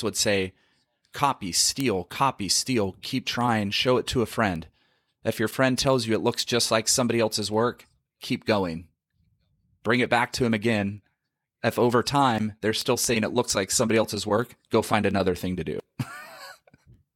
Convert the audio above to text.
would say, copy, steal, copy, steal, keep trying, show it to a friend. If your friend tells you it looks just like somebody else's work, keep going. Bring it back to him again. If over time they're still saying it looks like somebody else's work, go find another thing to do.